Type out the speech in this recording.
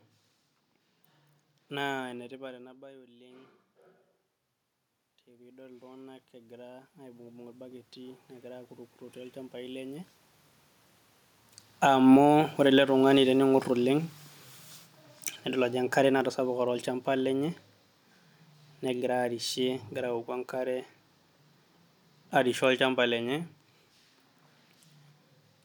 naa ene tipat ena baye oleng' ti piidol iltung'anak egira aibung'bung' irbaketi nagira aakururu toolchambai lenye amu ore ele tung'ani teniing'or oleng' nidol ajo enkare natasapuka tolchamba lenye, negira arishie egira awoku enkare arishie olchamba lenye